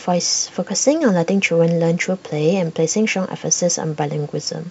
focusing on letting children learn through play and placing strong emphasis on bilingualism